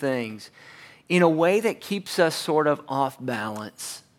things in a way that keeps us sort of off balance,